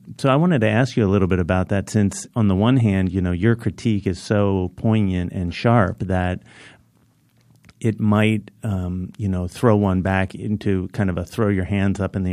So I wanted to ask you a little bit about that since on the one hand, you know, your critique is so poignant and sharp that it might, um, you know, throw one back into kind of a throw your hands up in the